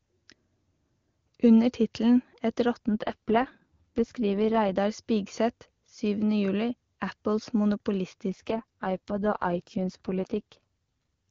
Under tittelen "Et råttent eple" beskriver Reidar Spigseth syvende juli Apples monopolistiske iPod- og iTunes-politikk.